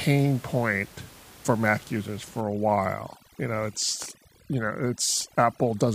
pain point for Mac users for a while. You know, it's you know, it's Apple doesn't